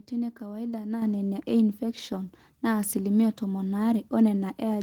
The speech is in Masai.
ekawaida na nena einfections naa asilimia tomon aare onena